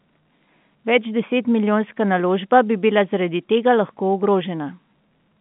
Več deset milijonska naložba bi bila zaradi tega lahko ogrožena.